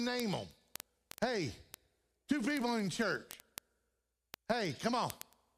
name them. Hey, two people in church. Hey, come on.